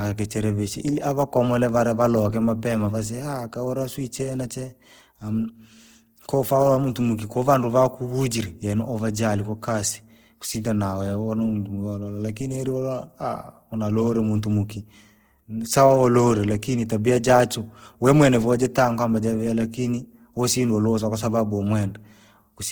ma kicherevishe i- avakole vala valoke mapema vasina kaula swichena na chee, amna, koofaa wa muntu mukuki vantu vaa kuvujire jene ova ja lukukasi usija nawewe nololo lakini ili uvaa nalole muntu muki. Nisawa ululile lakini tabia jachu, wemwene vojitanga mujevene lakini. Vusinga ulusa kwasababu umwenda,